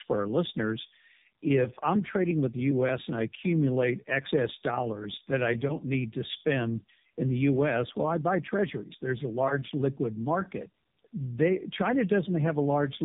for our listeners, if I'm trading with the US and I accumulate excess dollars that I don't need to spend in the US, well, I buy treasuries. There's a large liquid market they China doesn't have a large